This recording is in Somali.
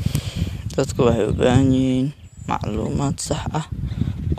Dadku waxay u baahan yihiin macluumaad sax ah oo